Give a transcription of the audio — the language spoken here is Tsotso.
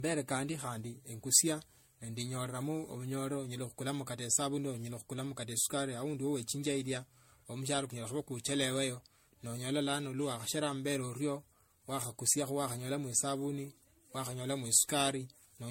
ambele khandi engusia. Nendinyoramo ubunyolo nyala khukulamo esabuni enyala khukulamio kata esukari aundi owechingwa ilya omushahara kunyala kuba kuchelewe nonyola luwano wakhasheranga ambele orio wakhakusia wakhanyolamo esabuni wakhanyolamoo esukari